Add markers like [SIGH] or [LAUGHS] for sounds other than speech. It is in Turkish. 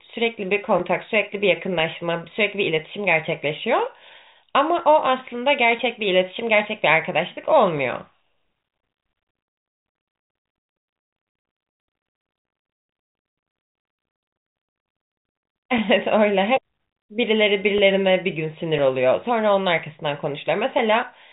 sürekli bir kontak, sürekli bir yakınlaşma, sürekli bir iletişim gerçekleşiyor. Ama o aslında gerçek bir iletişim, gerçek bir arkadaşlık olmuyor. [LAUGHS] Evet öyle. Hep birileri birilerine bir gün sinir oluyor. Sonra onun arkasından konuşuyor. Mesela